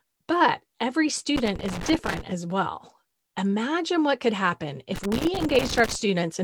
But every student is different as well. Imagine what could happen if we engaged our students in